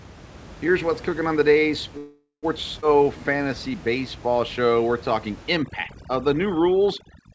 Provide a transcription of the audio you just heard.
Here's what's cooking on today's Sports Stove Fantasy Baseball Show. We're talking impact of the new rules on stolen